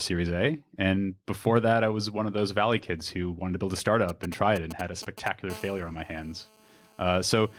series a and before that i was one of those valley kids who wanted to build a startup and tried and had a spectacular failure on my hands uh, so